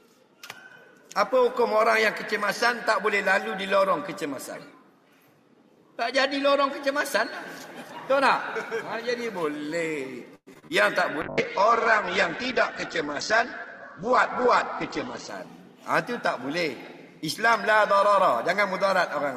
Apa hukum orang yang kecemasan tak boleh lalu di lorong kecemasan? Tak jadi lorong kecemasan. Tahu tak? Ha, jadi boleh. Yang tak boleh, orang yang tidak kecemasan, buat-buat kecemasan. Itu ha, tak boleh. Islam la darara. Jangan mudarat orang